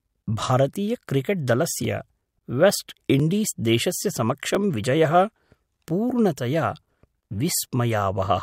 भारतीयक्रिकेट्दलस्य West Indies देशस्य समक्षं विजयः पूर्णतया विस्मयावहः